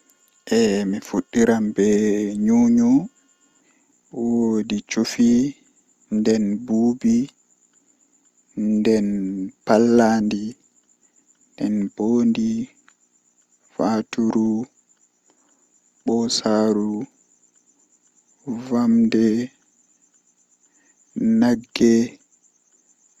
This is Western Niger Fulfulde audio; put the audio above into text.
Mi wiyan mo min on waine kaza mi nodduki mi noddumaa mi heɓaaki ma mi tawi ma babal ma jei nyamuki jei kaza kaza miɗon